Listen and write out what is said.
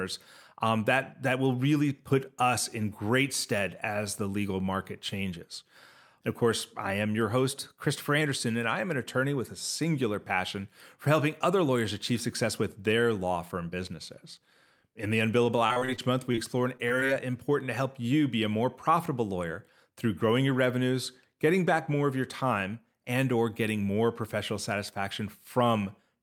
um, that that will really put us in great stead as the legal market changes. Of course, I am your host, Christopher Anderson, and I am an attorney with a singular passion for helping other lawyers achieve success with their law firm businesses. In the Unbillable Hour each month, we explore an area important to help you be a more profitable lawyer through growing your revenues, getting back more of your time, and or getting more professional satisfaction from